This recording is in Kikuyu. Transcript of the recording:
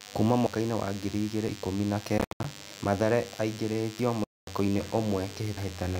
Kuma mwakainĩ wa ngiri igĩ rĩ ikũmi na kenda Mathare aingĩ ritio muthakoinĩ ũmwe kĩ hĩ tahĩ